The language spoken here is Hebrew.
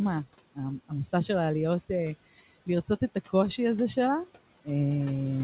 אימא, המסע שלה להיות, לרצות את הקושי הזה שלה,